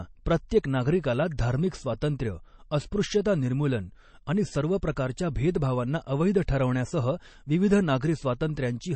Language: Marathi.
प्रत्येक नागरिकाला धार्मिक स्वातंत्र्य, अस्पृश्यता निर्मूलन आणि सर्व प्रकारच्या भेदभावांना अवैध ठरवण्यासह विविध नागरी स्वातंत्र्यांची